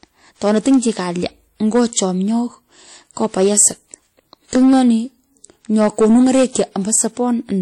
atona tiny chi kalya nyo chomyogh. nyo payasat. Kigh nyoni nyo kono ny’orekyo ombo sopan ando